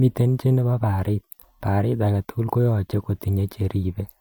"Miten chi nebo baarit" baarit aketukul koyache kotinye cheribe